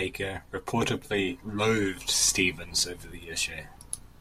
reportedly "loathed" Stevens over the issue.